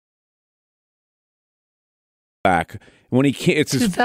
comeback when he can't. It's